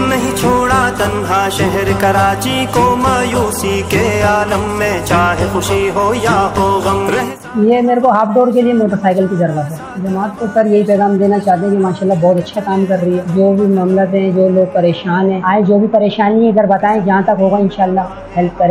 नहीं छोड़ा तन्हा शहर कराची को मायूसी के आलम में चाहे खुशी हो या हो गम ये मेरे को हाफ डोर के लिए मोटरसाइकिल की ज़रूरत है जमात को सर यही पैगाम देना चाहते हैं कि माशाल्लाह बहुत अच्छा काम कर रही है जो भी मामला हैं जो लोग परेशान हैं आए जो भी परेशानी है इधर बताएं जहाँ तक होगा इन हेल्प